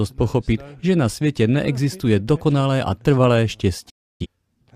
pochopit, že na světě neexistuje dokonalé a trvalé štěstí.